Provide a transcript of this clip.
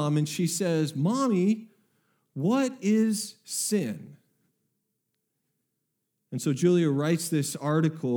and she says mommy what is sin and so julia writes this article